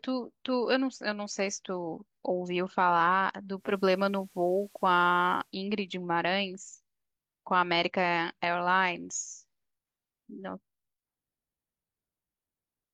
tu, tu, eu não, eu não sei se tu ouviu falar do problema no voo com a Ingrid Guimarães, com a American Airlines. Não.